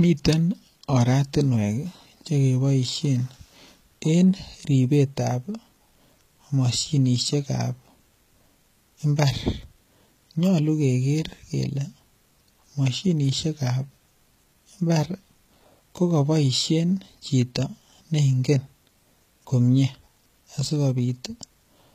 Miten oratuniek chekiboisien keribe mashinisiekab imbar nyolu keker kele mashinisiekab imbar ih kokaboisien chito neingen komie asikobit ih